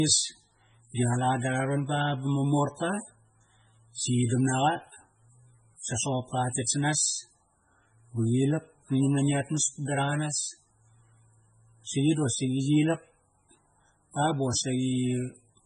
saraiyas. Di qalaqa dara ron ba, ba ma morka, si yi dam naqa, sa soqopka qa tet sanas. Ba qilak, kang ngiam nani atmas pa berak anas. Si qi da qosaqi yi ilak pa ba qosaqi,